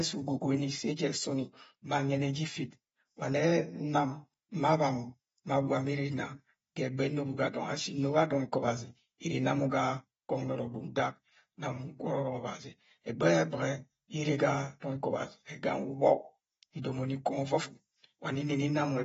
sẹ ugogoi se eje ẹsuni, ma nyẹnẹ eje ifit. Wa nnẹ nam, ma bam ma gwam iri inna ga e̱gbẹghẹ y̱e̱ nnobo ga dọng ashi nnobo aga dọng ikọ O̱bazi ivi inna mo ga kọng nọrọ gwud ntak nam wa ukwọrọ ọrọk Ọbazi Ẹgbẹghẹ ẹjara ẹgbẹghẹ yẹ ire ga dọng ikọ Ọbazi, e̱ganyang ubọk, idomoni ukọngo̱ ọvọvọm. Wa ne̱ nne nni nna mọ